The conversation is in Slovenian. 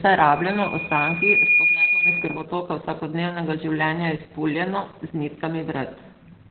rabljeno, ostanki, s pohlepom iz krvotoka vsakodnevnega življenja izpuljeno, z nitkami vred.